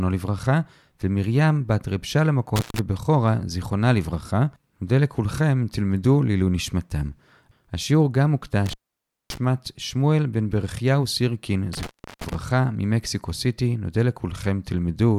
לברכה, ומרים בת רב שלם הכהן ובכורה, זיכרונה לברכה, מודה לכולכם תלמדו לעילוי נשמתם. השיעור גם מוקדש נשמת שמואל בן ברכיהו סירקין, לברכה, ממקסיקו סיטי, נודה לכולכם תלמדו